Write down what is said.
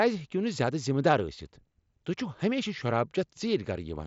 ہیٚکو نہٕ زیادٕ ذمہٕ دار ٲستھ؟ تہۍ چِھو ہمیشہٕ شراب چیتھ ژیرۍ گرٕ یوان۔